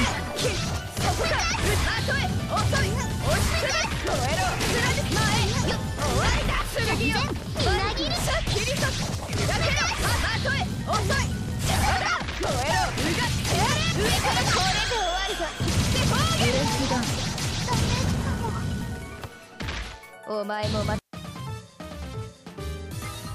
お前もまた